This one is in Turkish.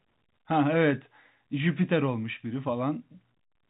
Ha evet Jüpiter olmuş biri falan